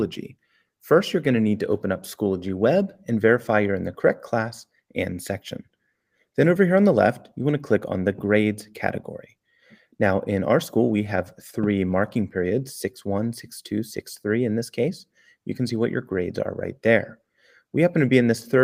First, you're going to need to open up Schoology Web and verify you're in the correct class and section. Then over here on the left, you want to click on the Grades category. Now, in our school, we have three marking periods, 6-1, 6-2, 6-3 in this case. You can see what your grades are right there. We happen to be in this third